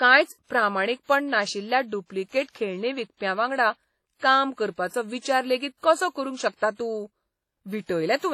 कांयच प्रामाणीकपण नाशिल्ल्या डुप्लिकेट खेळणीं विकप्यांवांगडा काम करपाचो विचार लेगीत कसो करूंक शकता तूं? विटयलें तुवें.